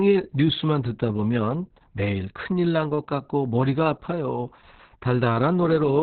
뉴스만 듣다 보면 매일 큰일 난 것 같고 머리가 아파요. 달달한 노래로